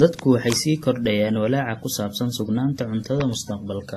Dadku waxay sii kordhayaan walaaca ku saabsan sugnaanta cuntada mustaqbalka.